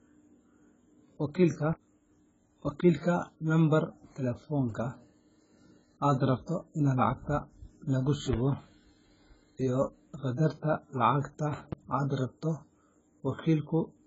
wakiilka nambarka taleefanka aad rabto in lacagta loogu shubo iyo qadarka lacagta aad rabto. Wakiilku